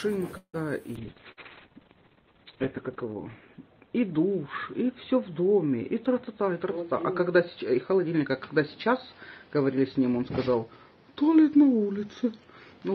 машинка, и это как его, и душ, и все в доме, и тра-та-та, и тра-та-та. А когда сейчас, и холодильник, а когда сейчас говорили с ним, он сказал, туалет на улице. Ну